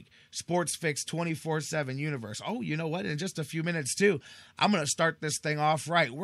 Sports Fix 24 7 universe. Oh, you know what? In just a few minutes, too, I'm going to start this thing off right. We're